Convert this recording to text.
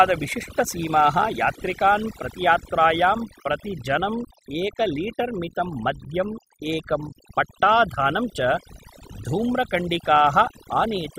अधिकोत्पादविशिष्टसीमाः यात्रिकान् प्रतियात्रायां प्रतिजनम् एकलीटर्मितं मद्यम् एकं पट्टाधानं च धूम्रकण्डिकाः आनेतुं